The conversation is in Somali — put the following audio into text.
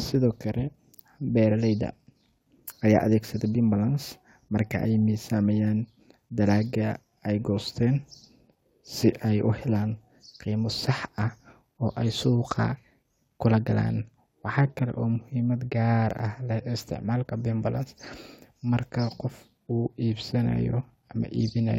sidhokale beeraleyda Aya adeegsadha beam balance marka ay miisamiyan talaga ay goosten si ay u helan qimo sax ah oo ay suuqa kulagalan. Waxa Kalo muhimad gaar ah laga isticmala Beam balance marka qof iibsanayo ama iibinayo